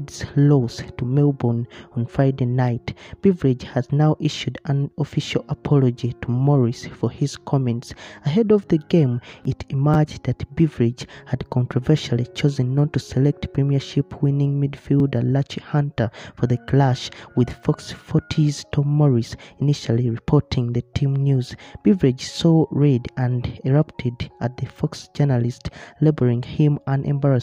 loss to Melbourne on Friday night. Beveridge has now issued an official apology to Morris for his comments. Ahead of the game, it emerged that Beveridge had controversially chosen not to select Premiership winning midfielder Lachie Hunter for the clash, with Fox Footy's Tom Morris initially reporting the team news. Beveridge saw red and erupted at the Fox journalist, laboring him an